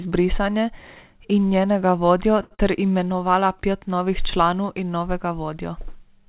izbrisane in njenega vodjo ter imenovala pet novih članov in novega vodjo.